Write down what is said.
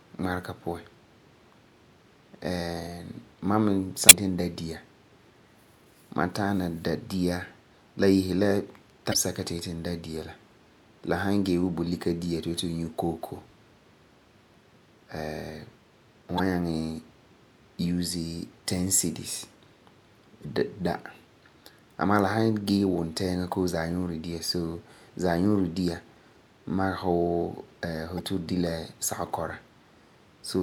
ŋmarega puan. ma mi san yeti n da dia ma ta'am in da dia, la yese la sɛka ti fu yeti fu da dia la. La han gee wuu la de la bulika dia la han ti fu yeti fu nyu kooko, a wan nyaŋɛ use ten cedis da.